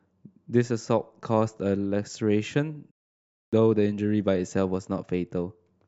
this assault caused a laceration though the injury by itself was not fatal